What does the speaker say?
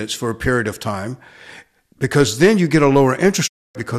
for a period of time because then you get a lower interest because